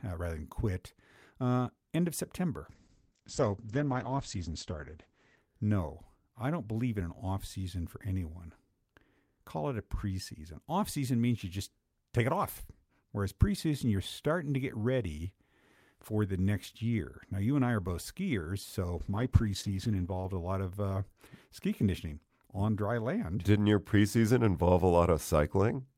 uh, rather than quit, uh, end of September. So then my off season started. No, I don't believe in an off season for anyone. Call it a preseason. Off season means you just take it off. Whereas preseason, you're starting to get ready for the next year. Now, you and I are both skiers, so my preseason involved a lot of uh, ski conditioning on dry land. Didn't your preseason involve a lot of cycling?